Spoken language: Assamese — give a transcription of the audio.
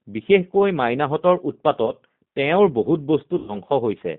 বিশেষকৈ মাইনাহতঁৰ উৎপাতত তেওঁৰ বহুত বস্তু ধ্বংশ হৈছে